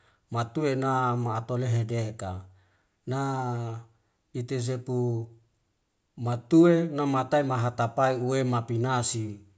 matuena ma atolehe deka na ite sepu matue namata hatapae uwe mapinasi,